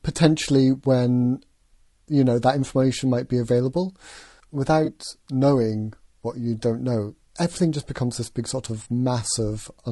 potentially when you know that information might be available without knowing what you don't know everything just becomes this big sort of mass of